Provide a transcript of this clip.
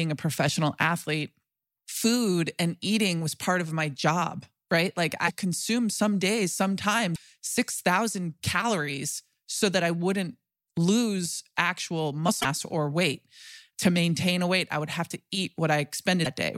a professional athlete, food and eating was part of my job, right? Like I to consume some days, sometimes 6,000 calories so that I wouldn't lose actual muscle mass or weight. To maintain a weight, I would have to eat what I expended that day,